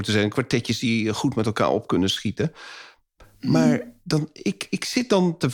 te zeggen, kwartetjes die goed met elkaar op kunnen schieten. Maar dan, ik, ik zit dan te